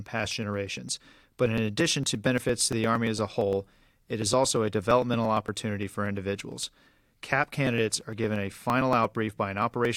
past generations. But in addition to benefits to the Army as a whole, it is also a developmental opportunity for individuals. CAP candidates are given a final outbrief by an operational